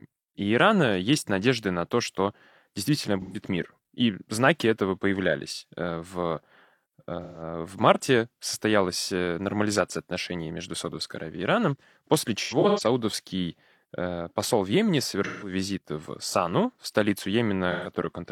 и Ирана есть надежды на то, что действительно будет мир. И знаки этого появлялись э, в Э, в марте состоялась э, нормализация отношений между Саудовской Аравией и Ираном, после чего саудовский э, посол в Йемене совершил визит в Сану, в столицу Йемена, которую